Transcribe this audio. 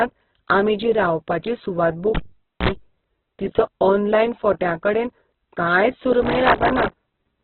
आमी जी रावपाची सुवात बूक तिचो ऑनलायन फोट्यांकडेन कांयच सूरमेळ लागना.